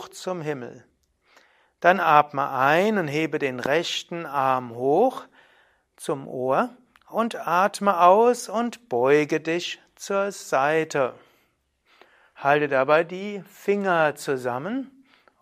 zum Himmel. Dann atme ein und hebe den rechten Arm hoch zum Ohr und atme aus und beuge dich zur Seite. Halte dabei die Finger zusammen